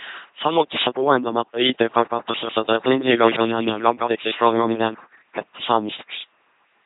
Samuti saab uuendamata ID-kaarti kasutada kliendikaardina ning apteegis ravimine kätte saamiseks.